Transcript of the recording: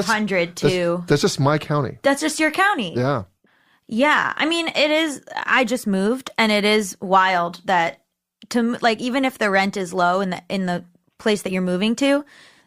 8,500 to. That's, that's, just my county. That's just your county. Yeah. Yeah. I mean, it is. I just moved and it is wild that to like, even if the rent is low in the, in the place that you're moving to,